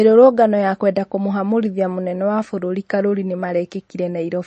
Mĩrũrũngano ya kwenda kũmũhamurithia mũnene wa bũrũri Karuri nĩmarekĩkire Nairobi